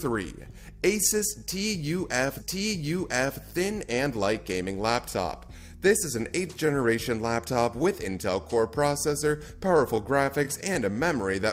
3, Asus TUF Thin and Light Gaming Laptop. This is an 8th generation laptop with Intel Core processor, powerful graphics, and a memory